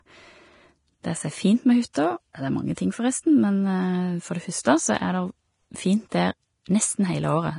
Det som er fint med hytta, ja, det er mange ting, forresten, men for det første så er der fint der nesten heile året.